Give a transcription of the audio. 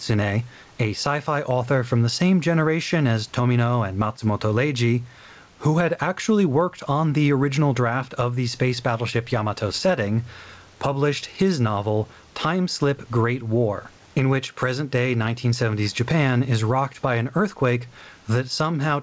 Aritsune a sci fi author from the same generation as Tomino and Matsumoto Leiji, who had actually worked on the original draft of the space battleship Yamato setting, published his novel Time Slip Great War, in which present day 1970s Japan is rocked by an earthquake that somehow